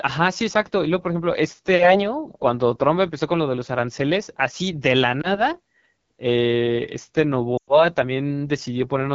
Ajá, sí, exacto. Y luego, por ejemplo, este año, cuando Trump empezó con lo de los aranceles, así de la nada, eh, este Noboa también decidió ponernos